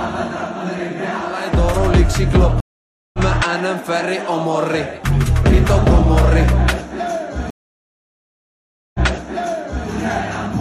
دوروا ليك شي كلوبو اما انا مفري اموري ريتو كوموري